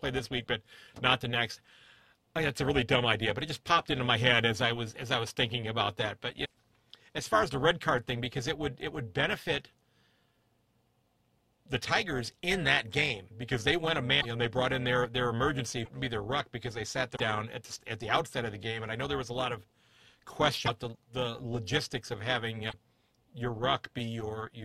play this week, but not the next." that's a really dumb idea, but it just popped into my head as I was as I was thinking about that. But you as far as the red card thing, because it would it would benefit the Tigers in that game because they went a man You know, they brought in their their emergency, to be their ruck because they sat their down at the, at the outset of the game. And I know there was a lot of question about the the logistics of having your ruck be your